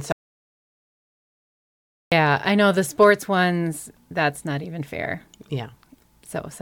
some Yeah, I know the sports ones, that's not even fair. Yeah. So